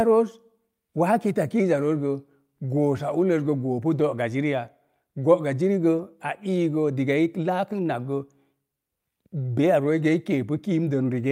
rooz, waa kitakiiza rooz gə goosa ullos gə goopu do̱'ga ziriya? Do̱'ga ziri gə, a ii gə diga i laa kənak gə, beiya rooi i keepu kúm dən rigaya?